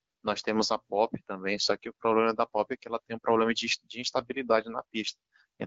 nós temos a Pop também, só que o problema da Pop é que ela tem um problema de, ins- de instabilidade na pista.